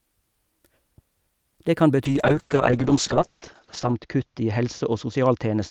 Det kan bety auka eigedomsskatt, samt kutt i helse- og sosialtenestene